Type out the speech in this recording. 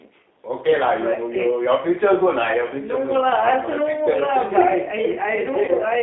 okay lah you your your future good lah your future good lah my future happy already